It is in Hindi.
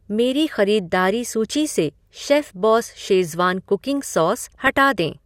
मेरी ख़रीदारी सूची से शेफ़बॉस शेज़वान कुकिंग सॉस हटा दें।